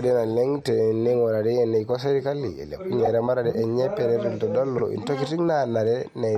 naleng teneingurari eneiko serkali eilepunye eramatare enye peret eitodolu intokitin naanare